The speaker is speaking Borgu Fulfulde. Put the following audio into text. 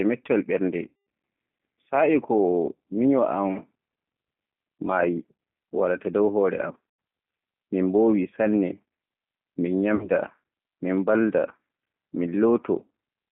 " mettol bernde" sa'i ko minyo am maayi waraata dow hore am, min bowi sanne, min nyamda min baalda, min looto,